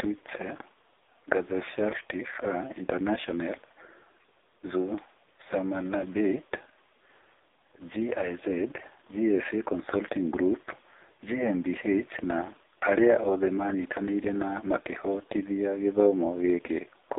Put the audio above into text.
Deutsche Gesellschaft für Internationale Zusammenarbeit (GIZ), GFA Consulting Group GmbH na arĩa othe manyitanĩire na makĩhotithia gĩthomo gĩkĩ